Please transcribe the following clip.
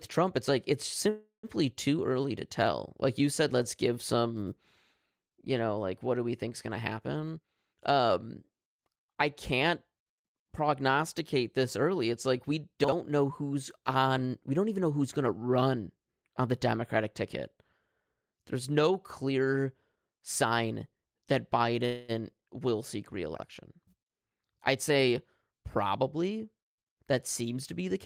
Trump, it's like, it's simply too early to tell. Like you said, let's give some, you know, like, what do we think's going to happen? Um, I can't prognosticate this early. It's like, we don't know who's on, we don't even know who's going to run on the Democratic ticket. There's no clear sign that Biden will seek reelection. I'd say probably that seems to be the